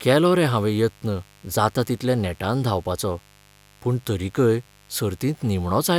केलो रे हावें यत्न जाता तितल्या नेटान धांवपाचो, पूण तरीकय सर्तींत निमणोंच